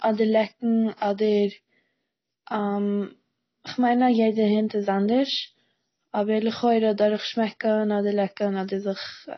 אדער לעקן אדער.. כ'מיין אז יעדער הונט איז אנדערש אבער לכאורה דורך שמעקן אדער לעקן אדער זיך